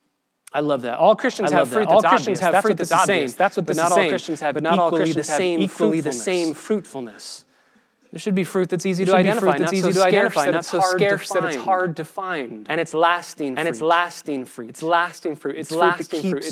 I love that. All Christians have fruit that's obvious. That's what this is saying. But not all Christians have equally the same fruitfulness. There should be fruit that's easy to identify, not so scarce that it's hard to find. And it's lasting fruit. It's lasting fruit. It's fruit that keeps